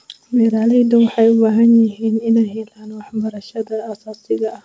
Beeraleydu waxay u baahan yihiin inay helaan waxbarashada aasaasiga ah.